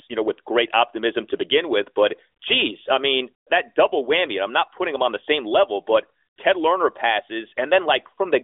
you know, with great optimism to begin with, but geez, I mean, that double whammy, and I'm not putting them on the same level, but Ted Lerner passes, and then like from the